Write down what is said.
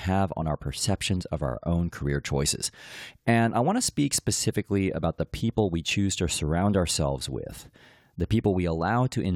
have on our perceptions of our own career choices. And I want to speak specifically about the people we choose to surround ourselves with the people we allow to